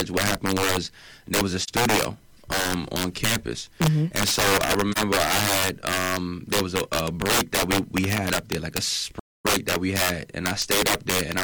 what happened was there was a studio um, on campus, mm-hmm. and so I remember I had um, there was a, a break that we we had up there, like a spring break that we had, and I stayed up there and I